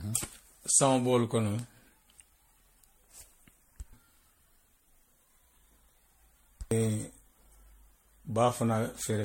Saŋo be wolu kono le, baa fanaŋ feereeta